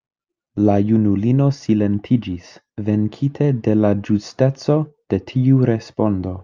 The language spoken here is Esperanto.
La junulino silentiĝis, venkite de la ĝusteco de tiu respondo.